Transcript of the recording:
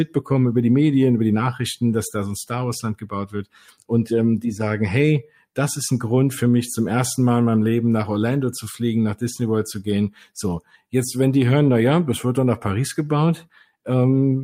mitbekommen über die Medien, über die Nachrichten, dass da so ein Star Wars Land gebaut wird. Und ähm, die sagen, hey, das ist ein Grund für mich, zum ersten Mal in meinem Leben nach Orlando zu fliegen, nach Disney World zu gehen. So, jetzt, wenn die hören, na ja, das wird doch nach Paris gebaut, ähm,